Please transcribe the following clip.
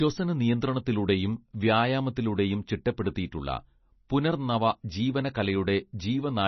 ശ്വസന നിയന്ത്രണത്തിലൂടെയും വ്യായാമത്തിലൂടെയും ചിട്ടപ്പെടുത്തിയിട്ടുള്ള പുനർനവ ജീവനകലയുടെ